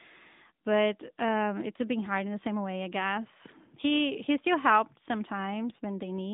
But um, it's been hard in the same way, I guess. He sure. he still helped sometimes when they